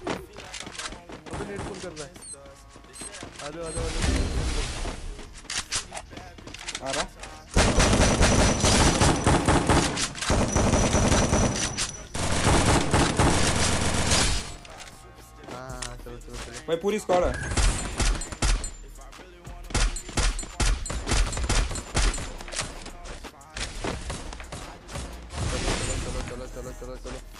अबे net full कर रहा है आ जाओ आ जाओ आ रहा हाँ, भाई पूरी स्क्वाड है चलो चलो